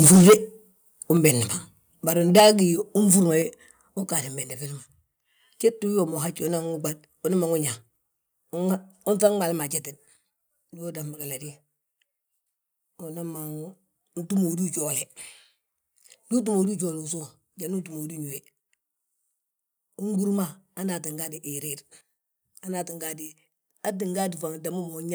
nfurre, ubesndi ma. Bari nda gí unfúrima uu ggadi mbesndi filli ma, jeti wi wom unan wi ɓad, umanan wi ñaa, unŧagma hala ma ajetini. Ndu udasma giladí, unaman túm wédu ujoole, ndu utúm wédi ujoole usów, jandi untúm wédi uñúwe. Unɓúrma hanaa tti gaade heroor, hanti gaadi fan damba ma unyaa